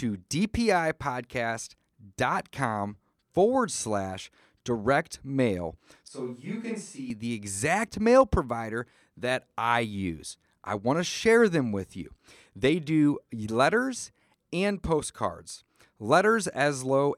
to dpipodcast.com forward slash direct mail so you can see the exact mail provider that I use. I want to share them with you. They do letters and postcards. Letters as low